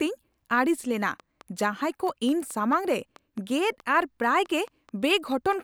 ᱠᱟᱛᱮᱧ ᱟᱹᱲᱤᱥ ᱞᱮᱱᱟ ᱡᱟᱦᱟᱭ ᱠᱚ ᱤᱧ ᱥᱟᱢᱟᱝ ᱨᱮ ᱜᱮᱫ ᱟᱨ ᱯᱨᱟᱭ ᱜᱮ ᱵᱮᱼᱜᱷᱚᱴᱚᱱ